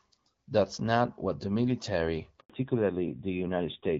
That's not what the military, particularly the United States